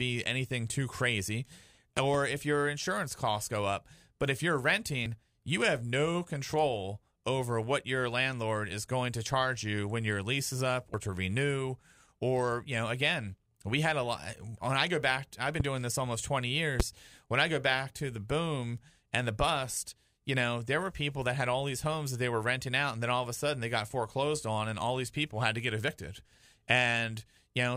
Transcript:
be anything too crazy, or if your insurance costs go up. But if you're renting, you have no control over what your landlord is going to charge you when your lease is up or to renew or you know again we had a lot. When I go back, I've been doing this almost 20 years. When I go back to the boom and the bust, you know, there were people that had all these homes that they were renting out, and then all of a sudden they got foreclosed on, and all these people had to get evicted. And you know,